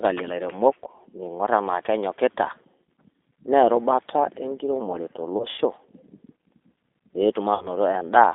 sirkali lairemok neing`orr enaa kenyokita naa erubata e nkiremore tolosho, pee etum aanoto endaa